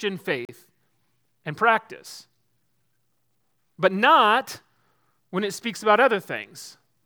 faith and practice, but not when it speaks about other things